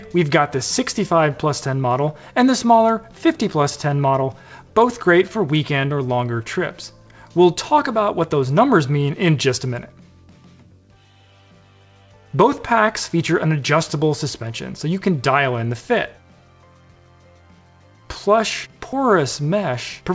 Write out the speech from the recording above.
we've got the 65 plus 10 model and the smaller 50 plus 10 model, both great for weekend or longer trips. We'll talk about what those numbers mean in just a minute. Both packs feature an adjustable suspension, so you can dial in the fit. Plush porous mesh